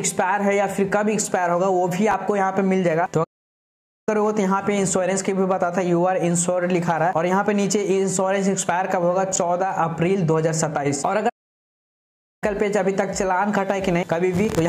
expire है या फिर कब एक्सपायर होगा होगा वो भी आपको यहाँ पे मिल जाएगा तो करोगे तो यहाँ पे इंश्योरेंस की भी बताता है यू आर इंश्योर लिखा रहा है और यहाँ पे नीचे इंश्योरेंस एक्सपायर कब होगा चौदह अप्रैल दो और अगर व्हीकल पे अभी तक चलान कटा है कि नहीं कभी भी तो